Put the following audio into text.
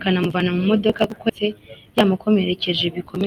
akamuvana mu modoka, kuko yiyubitse, yamukomerekeje bikomeye.